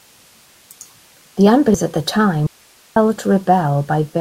The unbelievers at the time impelled to rebel by